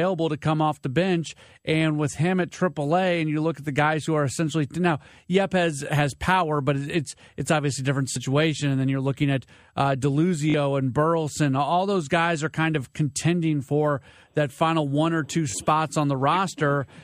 available to come off the bench. And with him at AAA, and you look at the guys who are essentially now, Yep has, has power, but it's it's obviously a different situation. And then you're looking at uh, DeLuzio and Burleson. All those guys are kind of contending for that final one or two spots on the roster.